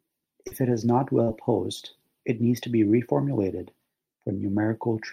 If it is not well-posed, it needs to be re-formulated for numerical